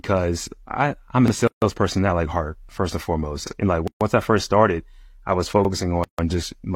because I, I'm a salesperson at like heart, first and foremost. And like once I first started, I was focusing on just